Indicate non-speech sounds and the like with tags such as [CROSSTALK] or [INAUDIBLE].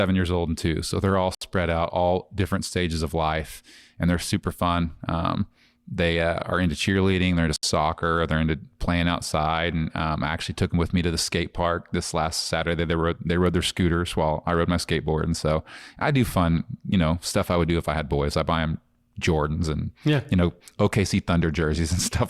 seven years old, and two. So they're all spread out, all different stages of life, and they're super fun. Um, they uh, are into cheerleading, they're into soccer, they're into playing outside. And um, I actually took them with me to the skate park this last Saturday. They rode, they rode their scooters while I rode my skateboard. And so I do fun, you know, stuff I would do if I had boys. I buy them Jordans and, yeah. you know, OKC Thunder jerseys and [LAUGHS] stuff